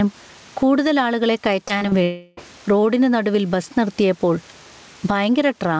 കൂടുതൽ ആളുകളെ കയറ്റാനും റോഡിന് നടുവിൽ ബസ് നിർത്തിയപ്പോൾ ഭയങ്കര